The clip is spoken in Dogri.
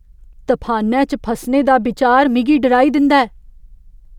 तफानै च फसने दा बिचार मिगी डराई दिंदा ऐ।